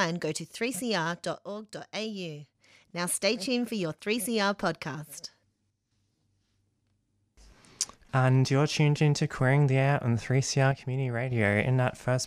go to 3cr.org.au. Now stay tuned for your 3CR podcast. And you're tuned into Queering the Air on 3CR Community Radio. In that first